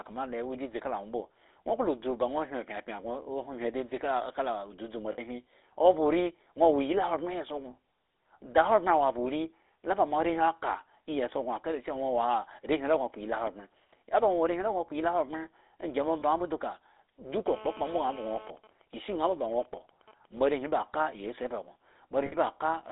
kama lo wo dzadzi kala ŋwo mbo, ŋwo klo dzu ba ŋwo hyen pyapyan gŋo hyen dzadzi kala kala dzudzu moarehwin, oba uriii ŋwo wo. la iyli ahogbren iyi eson gŋo da ahogbren wo aba urii la. ba moarehwin aka iyi eson gŋo ake da chewa ŋno wo arehwin la ba ŋwo kpo iyli ahogbren, oba ŋwo wo arehwin la ba ŋwo kpo iyli ahogbren angyi omba ŋha duka, duka okpokpo ŋha mbo ba ŋwo kpo, ishi ŋha mbo ŋwo kpo mloarehwin ba ka iyesu eba gŋo, moarehwin